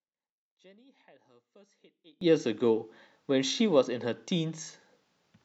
Jenny had her first hit eight years ago when she was in her teens